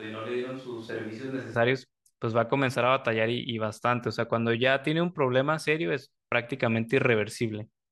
y no le dieron sus servicios necesarios, pues va a comenzar a batallar y, y bastante. O sea, cuando ya tiene un problema serio es prácticamente irreversible.